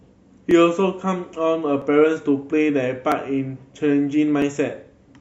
he also come on a parents to play their part in changing mindset